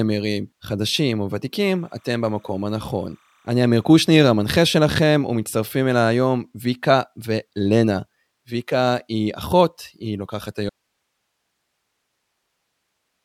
גיימרים, חדשים או ותיקים, אתם במקום הנכון. אני אמיר קושניר, המנחה שלכם, ומצטרפים אליי היום ויקה ולנה. ויקה היא אחות, היא לוקחת היום